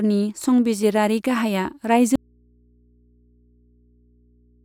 संबिजिरारि गाहाया रायजो